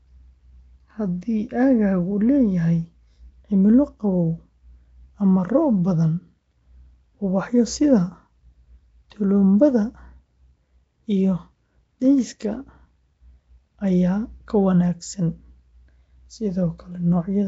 Haddii aaggaagu leeyahay cimilo qabow ama roob badan, ubaxyo sida tulumbada iyo daisy-ga ayaa ka wanaagsan. Sidoo kale, noocyada